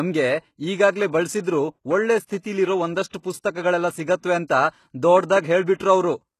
ನಮ್ಗೆ ಈಗಾಗ್ಲೇ ಬಳ್ಸಿದ್ರೂ ಒಳ್ಳೆ ಸ್ಥಿತಿಲಿರೋ ಒಂದಷ್ಟ್ ಪುಸ್ತಕಗಳೆಲ್ಲ ಸಿಗತ್ವೆ ಅಂತ ದೊಡ್ದಾಗ್ ಹೇಳ್ಬಿಟ್ರು ಅವ್ರು,